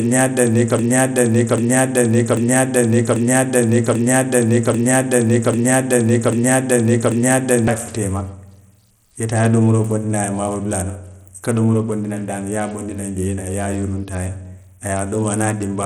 a ye futa i ma, i ye i ye domoroo bondi naŋ a ye maaboo dulaa to, i ka domoroo bondi naŋ daamiŋ, i ye a bondi naŋ jee i ye naa i ye yuruntu a ye, a ye a domo aniŋ a la dinbaayaalu